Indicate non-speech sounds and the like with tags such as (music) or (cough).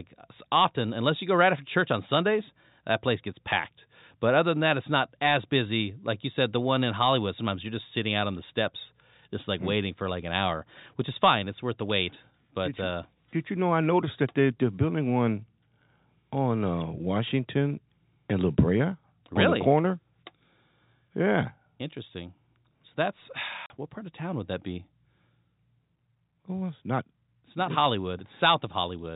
like often, unless you go right after church on Sundays, that place gets packed. But other than that, it's not as busy. Like you said, the one in Hollywood, sometimes you're just sitting out on the steps just like mm. waiting for like an hour, which is fine. It's worth the wait. But did you, uh, did you know I noticed that they're, they're building one on uh, Washington and La Brea really? corner? Yeah. Interesting. So that's (sighs) what part of town would that be? Oh, it's not. It's not it's, Hollywood. It's south of Hollywood,